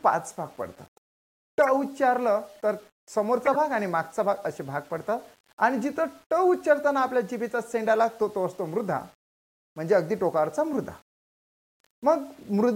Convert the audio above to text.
पाच भाग पडतात ट उच्चारलं तर समोरचा भाग आणि मागचा भाग असे भाग पडतात आणि जिथं ट उच्चारताना आपल्या जिभेचा सेंडा लागतो तो असतो मृदा म्हणजे अगदी टोकारचा मृदा मग